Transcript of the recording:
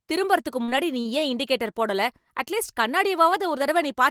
திரும்புறதுக்கு முன்னாடி நீ ஏன் இண்டிகேட்டர் போடல? அட்லீஸ்ட் கண்ணாடியவாவது ஒரு தடவ நீ பாத்து